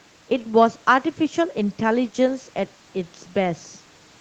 it was artificial intelligence at its best